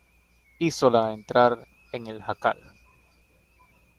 hízola entrar en el jacal.